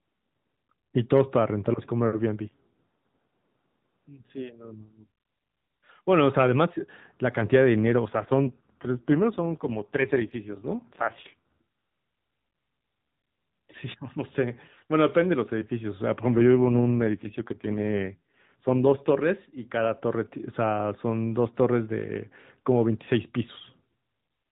Y todos para rentarlos como Airbnb. Sí, no, no, no. Bueno, o sea, además la cantidad de dinero, o sea, son, pues primero son como tres edificios, ¿no? Fácil. Sí, no sé. Bueno, depende de los edificios. O sea, por ejemplo, yo vivo en un edificio que tiene, son dos torres y cada torre, ti- o sea, son dos torres de como 26 pisos